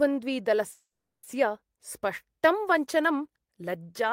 प्रतिद्वन्द्विदलस्य स्पष्टं वञ्चनं